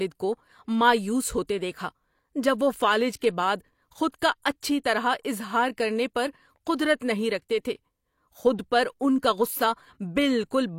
کو مایوس ہوتے دیکھا جب وہ فالج کے بعد خود کا اچھی طرح اظہار کرنے پر قدرت نہیں رکھتے تھے۔ خود پر ان کا غصہ بالکل